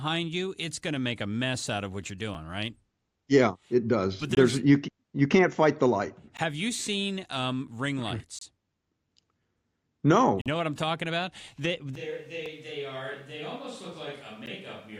behind you, it's going to make a mess out of what you're doing, right? Yeah, it does. But there's, there's you you can't fight the light. Have you seen um, ring lights? No. You know what I'm talking about? They they they they are they almost look like a makeup mirror